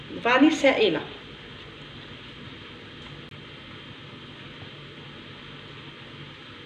الفاني سائله